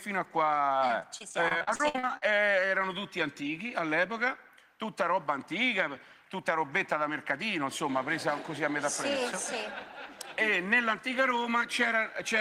fino a qua... Eh, eh siamo, a Roma sì. Eh, erano tutti antichi all'epoca, tutta roba antica tutta robetta da mercatino, insomma, presa così a metà sì, prezzo. Sì e nell'antica Roma c'erano